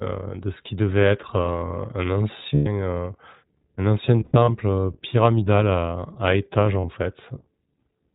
euh, de ce qui devait être euh, un ancien euh, un ancien temple pyramidal à, étage en fait.